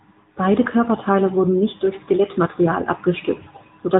Beide Körperteile wurden nicht durch Skelettmaterial abgestützt, sodass